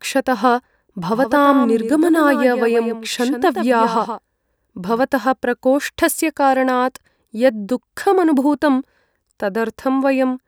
पक्षतः भवतां निर्गमनाय वयं क्षन्तव्याः, भवतः प्रकोष्ठस्य कारणात् यद्दुःखम् अनुभूतं तदर्थं वयं